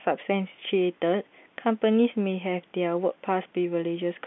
substantiated companies may have their work pass privileges